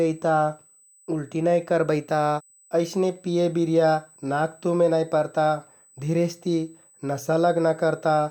पिरैता, उल्टि नाइ करबैता, अइसने बिये बिरिया नाक तुमे नाइ परता । धिरेसति नशा लगना करता